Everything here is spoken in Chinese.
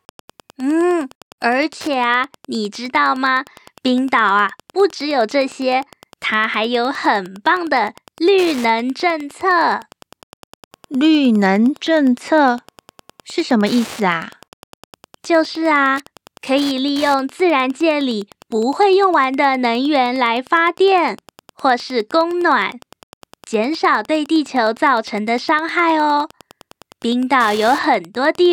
嗯，而且啊，你知道吗？冰岛啊，不只有这些，它还有很棒的绿能政策。绿能政策是什么意思啊？就是啊。可以利用自然界里不会用完的能源来发电，或是供暖，减少对地球造成的伤害哦。冰岛有很多地